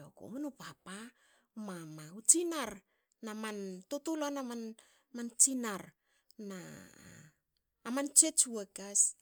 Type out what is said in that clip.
ioku mnu papa. U mama. u tsinar na man sios wokas.